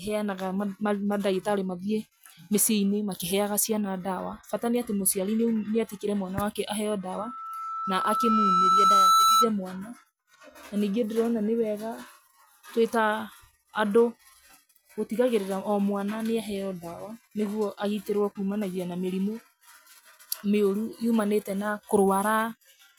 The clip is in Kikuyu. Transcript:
ĩheanaga mandagĩtarĩ mathiĩ mĩciĩ-ini makĩheaga ciana ndawa, bata nĩ atĩ mũciari nĩ nĩ etĩkĩre mwana wake aheo ndawa na akĩmuumĩrie ndagakĩhithe mwana. Na ningĩ ndĩrona nĩ wega twĩ ta andũ gũtigagĩrĩra o mwana nĩ aheo ndawa nĩguo agitĩrwo kuumanagia na mĩrimũ mĩũru yumanĩte na kũrũara,